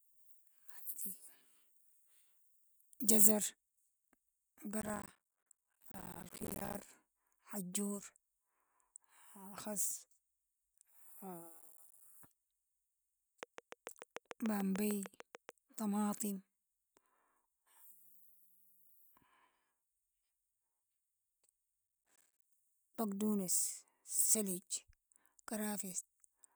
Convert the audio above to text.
جزر، قرع، الخيار، عجور، خس، بامبي، طماطم، بقدونس، سلج، كرافست،